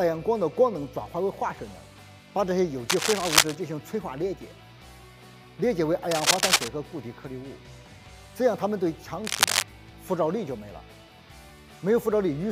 阳光的光能转化为化学能，把这些有机挥发物质进行催化裂解，裂解为二氧化碳、水和固体颗粒物，这样它们对墙体的附着力就没了，没有附着力，雨